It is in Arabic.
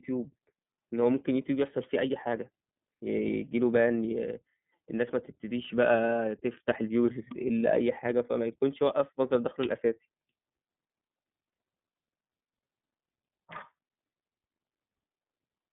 اليوتيوب ان هو ممكن يوتيوب يحصل فيه اي حاجه يجيله بان ي... الناس ما تبتديش بقى تفتح الفيورز تقل اي حاجه فما يكونش وقف مصدر دخله الاساسي